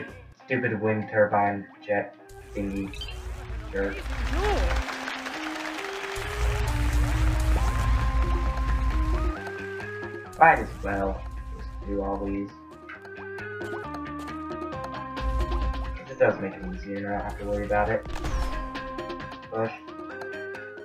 stupid wind turbine jet thingy jerk. Might as well just do all these. It does make it easier, I don't have to worry about it. Push.